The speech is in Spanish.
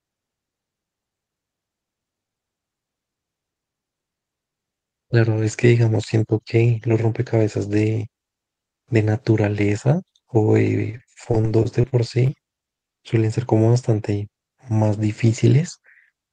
Claro, es que, digamos, siento que los rompecabezas de, de naturaleza o de fondos de por sí suelen ser como bastante más difíciles